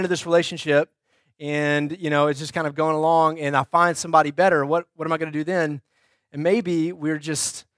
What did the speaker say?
into this relationship and, you know, it's just kind of going along and I find somebody better? What, what am I going to do then? And maybe we're just